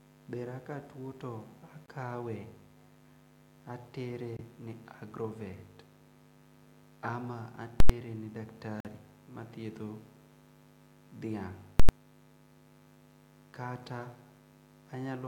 dhera katuo to akawe atere ne agrovet ama atere ne daktari mathiedho dhia g' kata anyalo